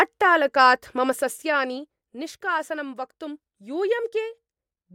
अट्टालकात् मम सस्यानि निष्कासनं वक्तुं यूयं के?